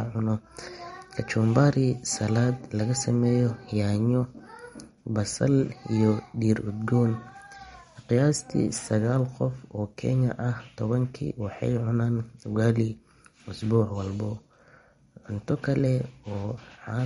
cunno kachumbari — salad laga sameeyo yaanyo, basal iyo dhir udgoon. Qiyaastii sagaal qof oo Kenyan ah tobankii waxay cunaan ugali usbuuc walba. Cunto kale oo caan